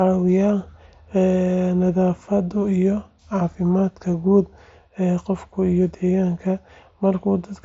caawiyaa nadaafadda iyo caafimaadka guud ee qofka iyo deegaanka. Marka dadku